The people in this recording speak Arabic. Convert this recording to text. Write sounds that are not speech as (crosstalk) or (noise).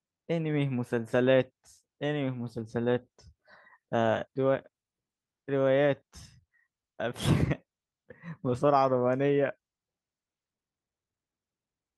انمي مسلسلات انمي مسلسلات آه روا... روايات أف- (laughs) بسرعة رومانية